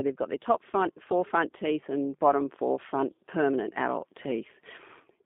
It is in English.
they've got their top front, four front teeth, and bottom four front permanent adult teeth.